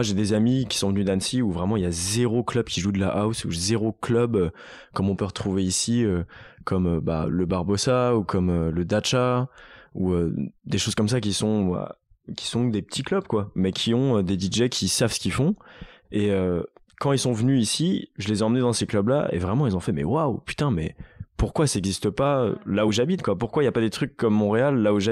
j'ai des amis qui sont venus d'Annecy où vraiment il y a zéro club qui joue de la house ou zéro club euh, comme on peut retrouver ici, euh, comme bah, le Barbossa ou comme le Dacha ou des choses comme ça qui sont bah, qui sont des petits clubs quoi, mais qui ont des DJ qui savent ce qu'ils font. Et quand ils sont venus ici, je les ai emmenés dans ces clubs-là et vraiment ils ont fait mais waouh putain mais pourquoi ça n'existe pas là où j'habite quoi Pourquoi il n'y a pas des trucs comme Montréal là où